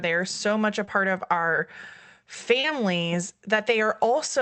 They are so much a part of our families that they are also